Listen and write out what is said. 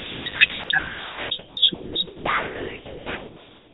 steht Verdacht, Krebs auszulösen und kann Allergien verursachen.